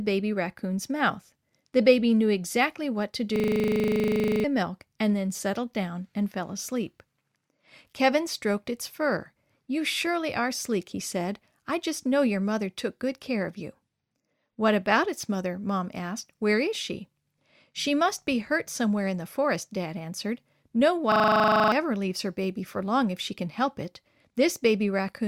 baby raccoon's mouth. The baby knew exactly what to do. the milk and then settled down and fell asleep. Kevin stroked its fur. You surely are sleek, he said. I just know your mother took good care of you. What about its mother? Mom asked. Where is she? She must be hurt somewhere in the forest, Dad answered. No wild ever leaves her baby for long if she can help it. This baby raccoon